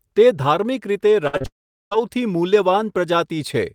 તે ધાર્મિક રીતે રાજ્યની સૌથી મૂલ્યવાન પ્રજાતિ છે.